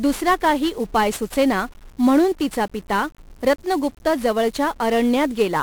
दुसरा काही उपाय सुचेना म्हणून तिचा पिता रत्नगुप्त जवळच्या अरण्यात गेला.